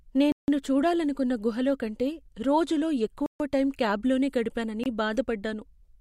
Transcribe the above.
నేను చూడాలనుకున్న గుహలో కంటే రోజులో ఎక్కువ టైం క్యాబ్లోనే గడిపానని బాధ పడ్డాను.